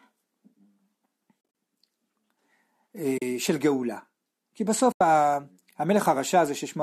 אה, של גאולה. כי בסוף המלך הרשע הזה ששמו